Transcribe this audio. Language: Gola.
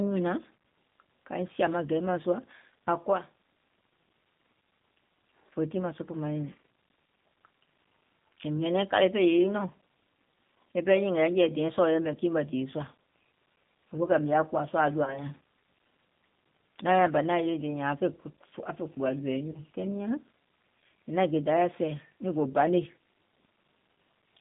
nyùnȧŋ kaiŋ sìȧ maŋ gɛ̀i mȧŋ sùȧ aŋ koȧ, òfoo tiŋ maŋ sòpoò maŋ nyɛ̀nɛ̀ŋ, kȧle fè yèye nyiŋ nɔɔ̀ŋ, e ɓɛɛ nyìngà sɔɔ̀ wo yɛ̀mɛ̀ kii mɛ̀ dìò sùȧ, òfoo mìŋ yaȧ kùwà sùȧ aŋ jɔ̀ȧauŋ nyȧŋ, anyùùŋ nyȧŋ bȧ nyiŋ yewe dìì nyȧȧŋ aŋ fè kùwȧ jɔ̀ɛ̀ɛ nyuuŋ, kɛɛ miȧŋ, mìŋ naŋ dayȧ sɛ̀ miŋ gò banè,